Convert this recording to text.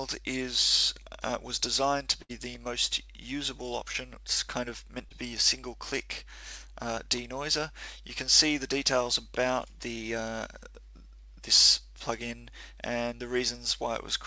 is uh, was designed to be the most usable option. It's kind of meant to be a single click uh, denoiser. You can see the details about the uh, this plugin and the reasons why it was